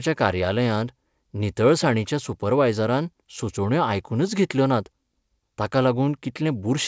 कार्यालयांत नितळसाणीच्या सुपरवायझरान सुचोवण्यो आयकूनच घेतल्यो नात. ताका लागून कितलें बुरशें